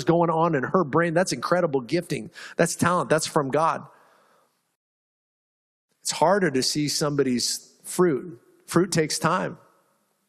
going on in her brain? That's incredible gifting. That's talent. That's from God. It's harder to see somebody's fruit. Fruit takes time.